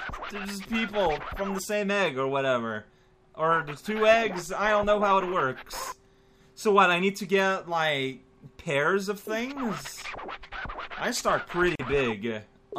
they're just people from the same egg or whatever. Or the two eggs, I don't know how it works. So what, I need to get, like, pairs of things? I start pretty big.